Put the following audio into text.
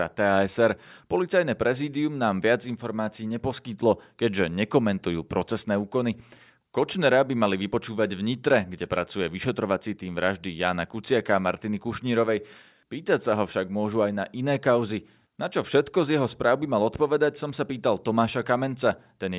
TASR. Policajné prezídium nám viac informácií neposkytlo, keďže nekomentujú procesné úkony. Kočnera by mali vypočúvať v Nitre, kde pracuje vyšetrovací tým vraždy Jana Kuciaka a Martiny Kušnírovej. Pýtať sa ho však môžu aj na iné kauzy. Na čo všetko z jeho správ by mal odpovedať, som sa pýtal Tomáša Kamenca. Ten